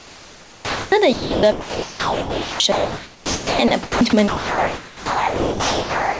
after the user option an appointment